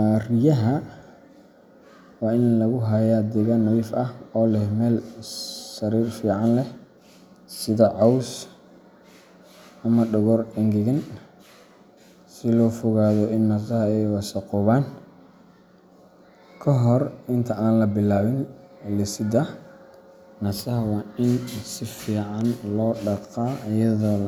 Riyaha waa in lagu hayaa deegaan nadiif ah, oo leh meel sariir fiican leh sida caws ama dhogor engegan si looga fogaado in naasaha ay wasakhoobaan. Kahor inta aan la bilaabin lisidda, naasaha waa in si fiican loo dhaqaa iyadoo